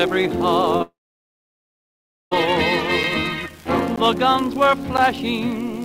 every heart torn. The guns were flashing,